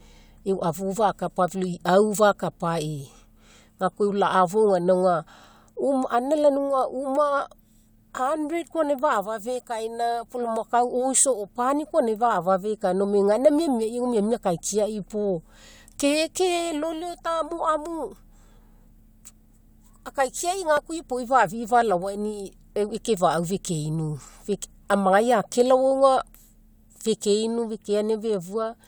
e'u afu fakapa felo iau fakapai ga koa e'u la'afou gaina, anina lani auga, uma hundred koa na fa'afa fekaina pulumakao oiso or pani koa na fa'afa fekaina gome gaina miamiai auga miamia akaikiai puo, tete loliota amu, amu akaikiai ga koa iopoga fafii falaoainii ekefa'au fekeinu. Amagai akelao auga, fekeinu fekeania fefua